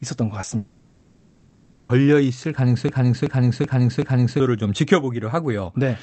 있었던 것 같습니다. 걸려 있을 가능성이 보도를 좀 지켜보기로 하고요. 네.